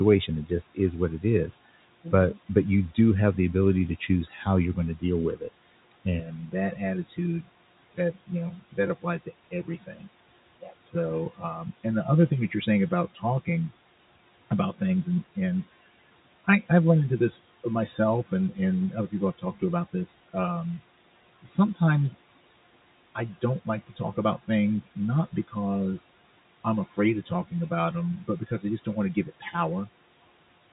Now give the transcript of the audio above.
situation. It just is what it is. Mm-hmm. But but you do have the ability to choose how you're going to deal with it, and that attitude that you know that applies to everything. Yeah. So um, and the other thing that you're saying about talking about things and and I, I've run into this myself and, and other people I've talked to about this. Um, sometimes I don't like to talk about things, not because I'm afraid of talking about them, but because I just don't want to give it power.